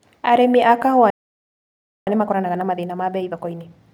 Arĩmi a kahũa nĩmakoranaga na mathĩna ma mbei thokoinĩ.